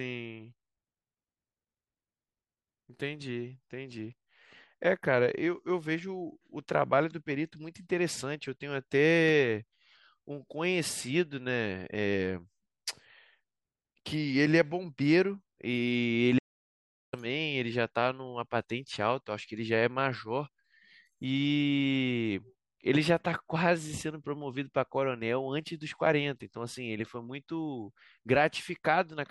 Sim, entendi, entendi. É, cara, eu, eu vejo o trabalho do perito muito interessante. Eu tenho até um conhecido, né? é, que ele é bombeiro e ele também, ele já tá numa patente alta, eu acho que ele já é major e ele já tá quase sendo promovido para coronel antes dos quarenta Então assim, ele foi muito gratificado na